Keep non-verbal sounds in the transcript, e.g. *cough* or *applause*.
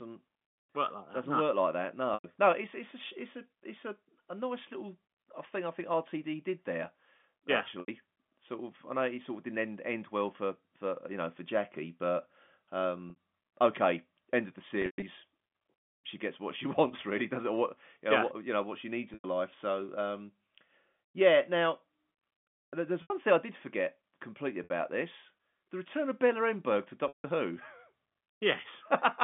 work like that. Doesn't no. work like that. No, no, it's it's a, it's a it's a, a nice little thing I think RTD did there. Yeah. Actually, sort of I know it sort of didn't end end well for for you know for Jackie, but um, okay, end of the series. She gets what she *laughs* wants, really, doesn't what you know, yeah. what, you know what she needs in life. So, um, yeah. Now, there's one thing I did forget completely about this: the return of Bella Emberg to Doctor Who. Yes.